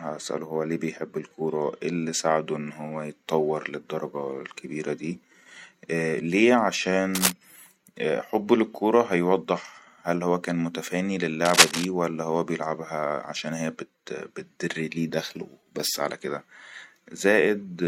هسأله هو ليه ب يحب الكورة واي ال ساعدو في التطور للدرجة الكبيرة لي عشان حبه للكورة هيوضح هل هو كان متفاني للعبة دي ولا عشان بتدر لي دخل وكدا زائد